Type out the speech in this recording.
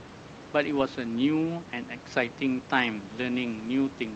but it was a new and exciting time learning new